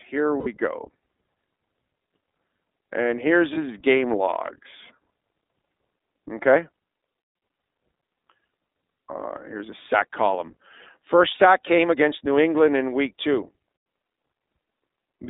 Here we go. And here's his game logs. Okay. Uh, here's a sack column. First sack came against New England in week two. The